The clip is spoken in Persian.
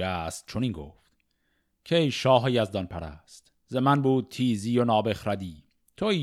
جست چون این گفت که شاه یزدان پرست ز من بود تیزی و نابخردی توی